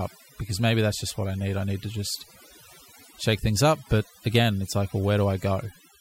up because maybe that's just what I need. I need to just shake things up. But again, it's like, well, where do I go?